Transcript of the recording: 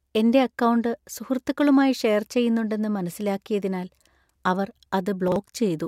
എന്‍റെ അക്കൗണ്ട് സുഹൃത്തുക്കളുമായി ഷെയർ ചെയ്യൂന്നുണ്ടെന്നു മനസിലാക്കിയതിനാൽ അവർ അത് ബ്ലോക്ക് ചെയ്തു.